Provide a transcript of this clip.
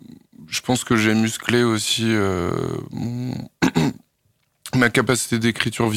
je pense que j'ai musclé aussi euh, ma capacité d'écriture